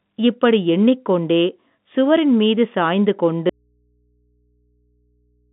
இப்படி எண்ணிக்கொண்டே, சுவரின் மீது சாய்ந்துகொண்டு,